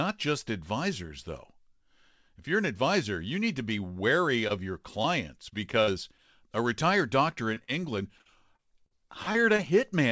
not just advisors, though if you're an advisor, you need to be wary of your clients because a retired doctor in England hired a hitman